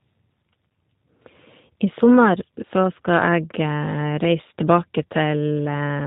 I sommer så skal jeg reise tilbake til der